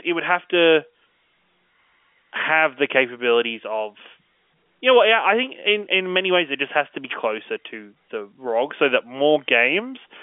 It would have to have the capabilities of. You know what? Yeah, I think in in many ways it just has to be closer to the ROG, so that more games